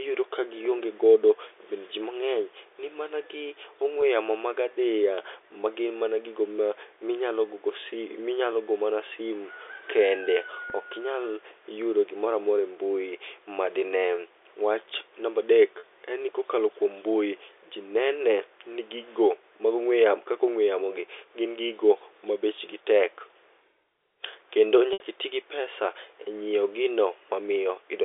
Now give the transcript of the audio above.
iyudo ka gionge godo ji mang'eny ni mana gi ong'we yamo maga adiya. Magin mana gigo ma minyalo gogo sim, minyalo go mana simu kende. Okinyal yudo gimoramora e mbui ma dine. Wach nambadek en ni kokalo kuom mbui, ji nene ni gigo mag ong'we yamo kakong'we yamo gi gin gigo ma bechgi tek. Kendo nyakiti gi pesa e nyiewo gino mamiyo idonjo.